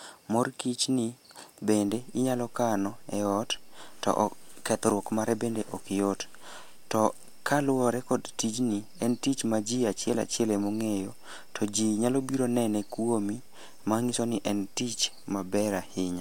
Mor kichni bende inyalo kano e ot to kethruok mare bende ok yot. To kaluwore kod tijni, en tich ma ji achiel achiel emong'eyo, to ji nyalo biro nene kuomi ,mang'iso ni en tich maber ahinya.